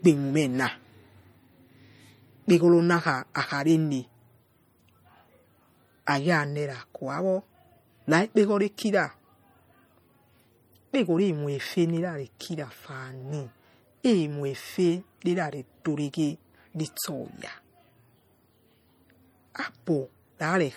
egbemumena ikpegoro nakhanene ayanerakuwo ra ikpegoro kira ikpegoro na nekira fani enofe nera nedoreghe nitsoya aborarekhara